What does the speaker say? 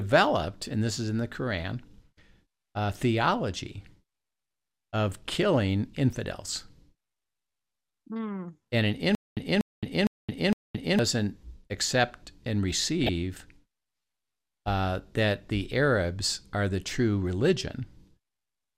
developed, and this is in the Quran, uh, theology of killing infidels. Mm. And an infidel doesn't accept and receive uh, that the Arabs are the true religion.